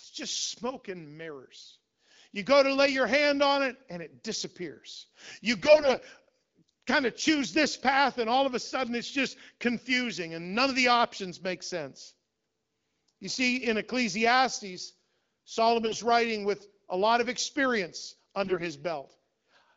It's just smoke and mirrors. You go to lay your hand on it and it disappears. You go to kind of choose this path and all of a sudden it's just confusing and none of the options make sense. You see, in Ecclesiastes, Solomon's writing with a lot of experience under his belt,